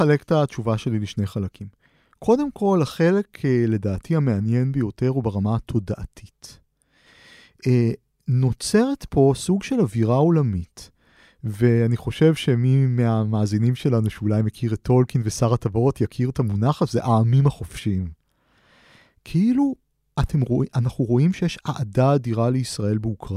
לחלק את התשובה שלי לשני חלקים. קודם כל, החלק אה, לדעתי המעניין ביותר הוא ברמה התודעתית. אה, נוצרת פה סוג של אווירה עולמית. ואני חושב שמי מהמאזינים שלנו שאולי מכיר את טולקין ושר הטבעות יכיר את המונח הזה, העמים החופשיים. כאילו אתם רואים, אנחנו רואים שיש אהדה אדירה לישראל באוקראינה,